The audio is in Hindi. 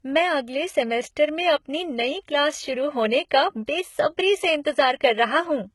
मैं अगले सेमेस्टर में अपनी नई क्लास शुरू होने का बेसब्री से इंतज़ार कर रहा हूँ!